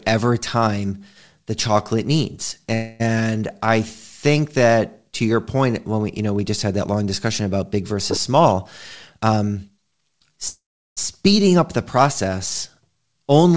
whatever time the chocolate needs. And I think that to your point, when we you know we just had that long discussion about big versus small, um, speeding up the process